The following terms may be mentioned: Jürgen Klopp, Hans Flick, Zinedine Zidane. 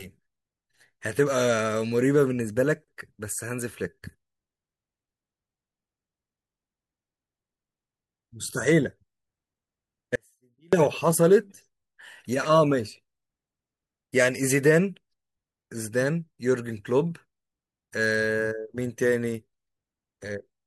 هتبقى مريبة بالنسبة لك بس هانز فليك مستحيلة لو حصلت يا اه ماشي يعني زيدان زيدان يورجن كلوب آه مين تاني آه